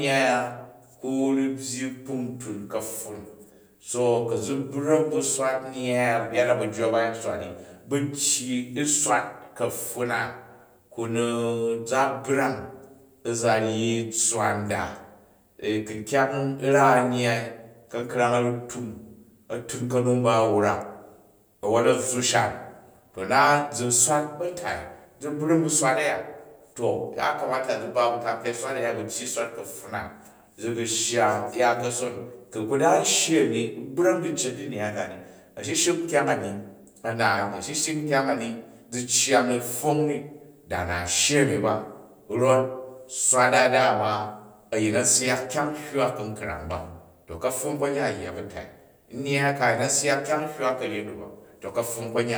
nnyyai a ku byyi kpuntun ka̱pfun so ku̱ zi brak bu swat, so ku̱ zi brak bu swat nnyyai ya, yada ba̱jju ba ba yin swat ni, bu tyyi u swat kapfun na, ku ni za brang, u za ryi tsswa nda. Ku kyang ra nnyyai ka̱nkrang a̱ru̱ tung, a̱ tun ka̱nu mba a̱ wrak, a̱wwon a zzu shan. To na zi swat ba̱tai zi brung bu swat a̱ya. To yakamata zi ba bu taka̱i swat aya bu tyyi u̱ swat ka̱pfun na, zi gu̱ shya ya ka̱son, to ku da n shyi a̱ni u̱ bra̱k chicet chi nnyyai kani, a̱shirshik nkyang a̱ni, a̱ na, a̱shirshik u̱kyang a̱ni zi aygn ko ni da na u shyi a̱mi ba kot swat a dama, a̱yin a̱n syak kyang sujwa ka̱nkrang ba. To ka̱ptun ko mjan a̱ yya batai. Nnyya ka a̱yin a̱n syak kyong hywa ba̱nyet nu ba to ka̱pfun to kapfun konyan